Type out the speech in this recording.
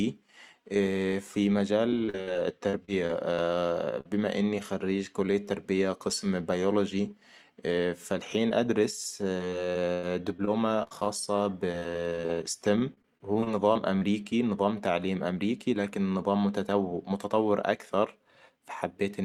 في مجال ا التربية بما إني خريج كلية تربية قسم بيولوجي. فالحين ادرس دبلومة خاصة بستيم. هو نظام امريكي- نظام تعليم امريكيلكن نظام متطو- متطور اكثر. فحبيت